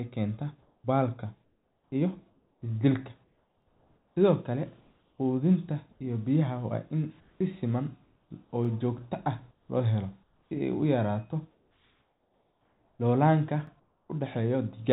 kenta balka iyo isdilka sithokale qudinta in biyaha waa in si siman oo jogto ah lo hela,